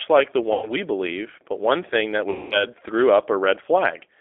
like the one we believe, but one thing that was said threw up a red flag.